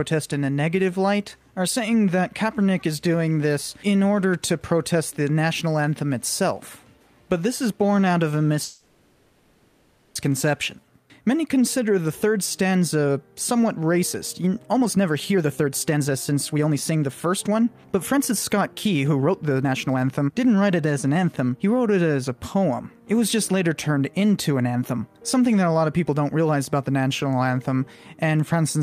protest in a negative light are saying that Kaepernick is doing this in order to protest the national anthem itself. But this is born out of a misconception. Many consider the third stanza somewhat racist. You almost never hear the third stanza since we only sing the first one. But Francis Scott Key, who wrote the national anthem, didn't write it as an anthem, he wrote it as a poem. It was just later turned into an anthem, something that a lot of people don't realize about the national anthem and Francis